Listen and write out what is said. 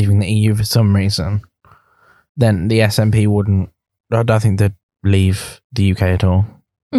leaving the EU for some reason, then the SNP wouldn't. I don't think they'd leave the UK at all.